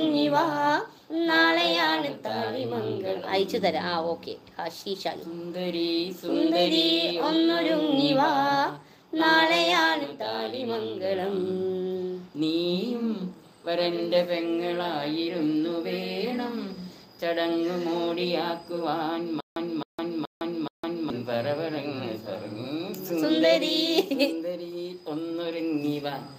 വാ നാളെയാണ് അയച്ചു തരാം ആ ഓക്കെ ഹാഷി ഷാനു സുന്ദരി സുന്ദരി ഒന്നുരുങ്ങി വാ നാളെയാണ് താളിമംഗളം നീയും വരന്റെ പെങ്ങളായിരുന്നു വേണം ചടങ്ങ് മോടിയാക്കുവാൻ പറവരങ്ങ് സുന്ദരി സുന്ദരി ഒന്നൊരുങ്ങിവ